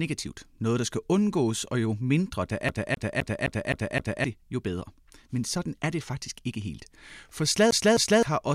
negativt, noget der skal undgås, og jo mindre der er det, jo bedre. Men sådan er det faktisk ikke helt. For sladder har også